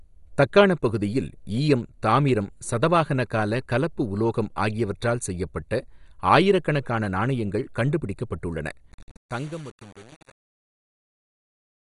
தக்காணப் பகுதியில் ஈயம், தாமிரம், சதவாஹன கால கலப்பு உலோகம் ஆகியவற்றால் செய்யப்பட்ட ஆயிரக்கணக்கான நாணயங்கள் கண்டுபிடிக்கப்பட்டுள்ளன, தங்கம் மற்றும் வெள்ளியிலான நாணயங்களும் கிடைத்திருக்கின்றன.